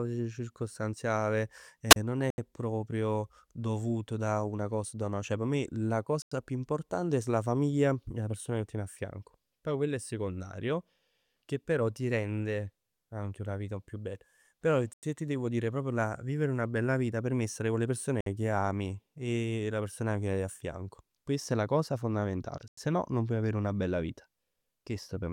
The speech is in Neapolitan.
circostanziale, non è proprio dovuto da una cosa o da un'altra. P' me la cosa più importante è la famiglia e la persona che tieni affianco. Pò quello è secondario, che però ti rende anche la vita più bella. Poj se ti devo dire vivere 'na bella vita p' me è stare con le persone che ami e la persona che hai affianco. Questa è la cosa fondamentale, sennò non puoi avere una bella vita. Chest p'